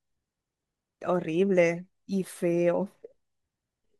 Horrible y feo.